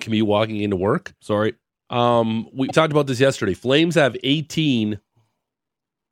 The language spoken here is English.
commute walking into work. Sorry. Um, we, talked about this yesterday. Flames have 18